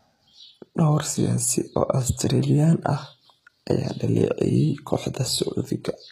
Dhowr siyaasi oo Australian ah ayaa dhaleeceeyay kooxda Sacuudiga.